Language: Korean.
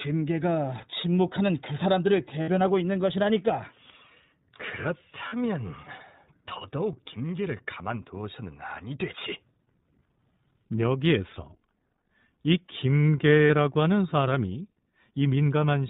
김계가 침묵하는 그 사람들을 대변하고 있는 것이라니까. 그렇다면 더더욱 김계를 가만두어서는 아니 되지. 여기에서 이 김계라고 하는 사람이 이 민감한